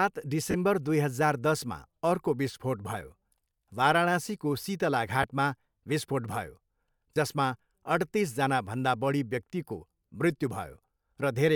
December दुई हजार दसमा अर्को विस्फोट भयो, वाराणसीको सितला घाटमा विस्फोट भयो, जसमा अठ्तिस जनाभन्दा बढी व्यक्तिको मृत्यु भयो र धेरै